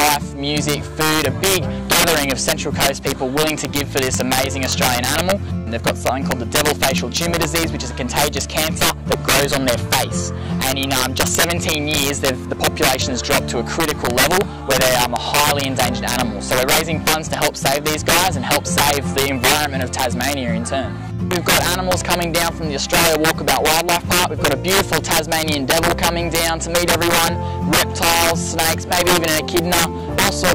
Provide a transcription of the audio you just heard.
music, food, a big gathering of Central Coast people willing to give for this amazing Australian animal. And they've got something called the devil facial tumour disease, which is a contagious cancer that grows on their face. And in um, just 17 years, the population has dropped to a critical level where they are um, a highly endangered animal. So we're raising funds to help save these guys and help save the environment of Tasmania in turn. We've got animals coming down from the Australia Walkabout Wildlife Park. We've got a beautiful Tasmanian devil coming down to meet everyone. Reptiles, snakes, maybe even an echidna. All sorts